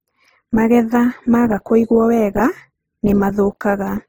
magetha maaga kũigwo wega nĩ mathũũkaga